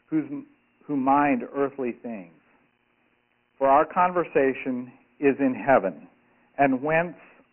whose, who mind earthly things. For our conversation is in heaven, and whence